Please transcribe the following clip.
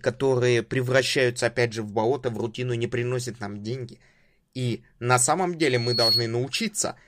которые превращаются опять же в болото, в рутину и не приносят нам деньги? И на самом деле мы должны научиться